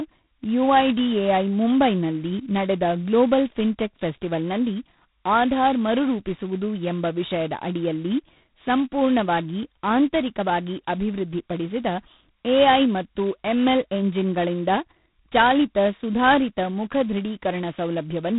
UIDAI ಮುಂಬೈನಲ್ಲಿ ನಡೆದ global fintech festival ನಲ್ಲಿ ಆಧಾರ್ ಮರುರೂಪಿಸುವುದು ಎಂಬ ವಿಷಯದ ಅಡಿಯಲ್ಲಿ ಸಂಪೂರ್ಣವಾಗಿ ಆಂತರಿಕವಾಗಿ ಅಭಿವೃದ್ಧಿಪಡಿಸಿದ ಎಐ ಮತ್ತು ಎಂಎಲ್ ಎಂಜಿನ್ ಗಳಿಂದ ಚಾಲಿತ ಸುಧಾರಿತ ಮುಖ ದೃಢೀಕರಣ ಸೌಲಭ್ಯವನ್ನು